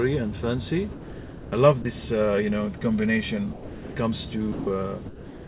and fancy i love this uh, you know combination comes to